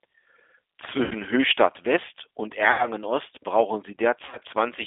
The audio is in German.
Zwischen Höchstadt-West und Erlangen-Ost brauchen Sie derzeit zwanzig